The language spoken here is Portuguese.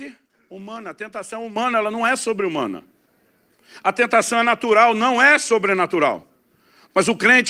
humana. A tentação humana ela não é sobre-humana. A tentação é natural, não é sobrenatural. Mas o crente,